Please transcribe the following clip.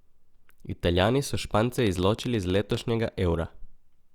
Italijani so Špance izločili z letošnjega Eura.